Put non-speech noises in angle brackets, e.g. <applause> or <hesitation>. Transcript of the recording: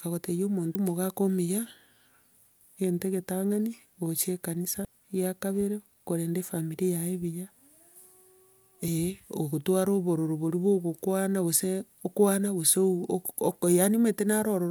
kotebia omonto omogaka omuya, egento egetang'ani, ogochia ekanisa, egia kabere, korenda efamiri yaye buya <hesitation> ogotwara obororo boria bwa ogokwana, gose okwana gose ok- ok- oko yaani omanyete naro ororo